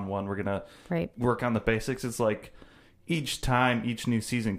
one, we're gonna right. work on the basics. It's like each time each new season